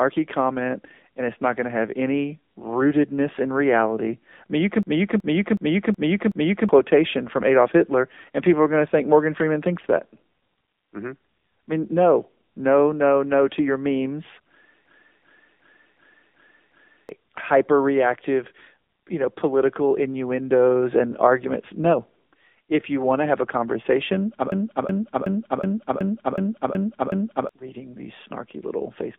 comment and it's not going to have any rootedness in reality. I mean, you can quotation from Adolf Hitler, and people are going to think Morgan Freeman thinks that. Mm-hmm. I mean, no, no, no, no to your memes funny. Hyper reactive, you know, political innuendos and arguments. No. If you want to have a conversation, I'm reading these snarky little Facebook